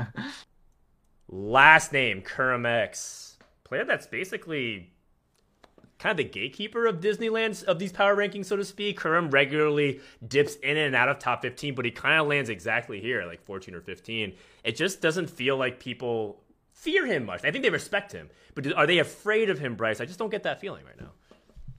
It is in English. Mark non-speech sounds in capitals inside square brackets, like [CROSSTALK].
[LAUGHS] Last name, X. Player that's basically kind of the gatekeeper of Disneyland of these power rankings, so to speak. Kurum regularly dips in and out of top 15, but he kind of lands exactly here, like 14 or 15. It just doesn't feel like people fear him much. I think they respect him, but are they afraid of him, Bryce? I just don't get that feeling right now.